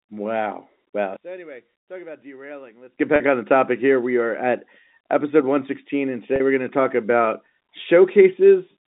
Wow. Wow. So anyway, talking about derailing, let's get back on the topic here. We are at episode 116, and today we're going to talk about showcases